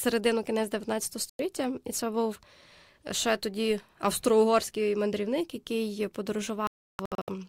середину кінець 19 століття, і це був ще тоді австро-угорський мандрівник, який подорожував е,